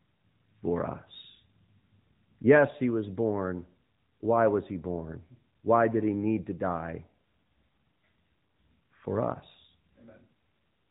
for us. Yes, he was born. Why was he born? Why did he need to die? For us. Amen.